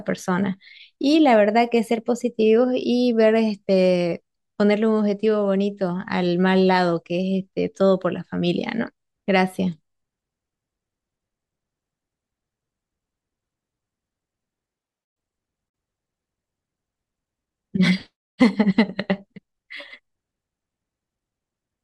persona. Y la verdad que ser positivos y ver, este, ponerle un objetivo bonito al mal lado, que es este, todo por la familia, ¿no? Gracias.